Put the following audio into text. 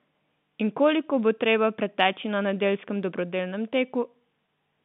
In koliko bo treba preteči na nedeljskem dobrodelnem teku?